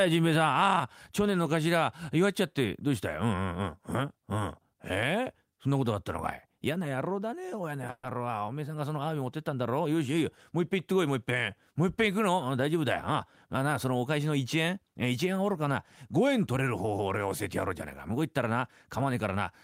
よジンベエさんああ去年の頭弱っちゃってどうしたようんうんうんうんうんえー、そんなことがあったのかい嫌な野郎だね親の野郎はおめえさんがそのアワビ持ってったんだろよしよいよもういっぺん行ってこいもういっぺんもういっぺん行くの大丈夫だよあまあなそのお返しの1円1円おろかな5円取れる方法俺教えてやろうじゃねえか向こう行ったらな構わねえからな